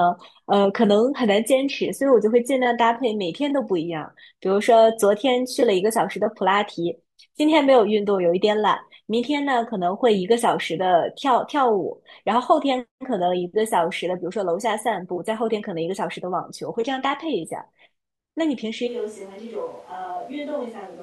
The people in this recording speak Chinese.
呢，呃，可能很难坚持，所以我就会尽量搭配每天都不一样。比如说昨天去了一个小时的普拉提，今天没有运动，有一点懒。明天呢，可能会一个小时的跳跳舞，然后后天可能一个小时的，比如说楼下散步，再后天可能一个小时的网球，会这样搭配一下。那你平时有喜欢这种呃运动一下的东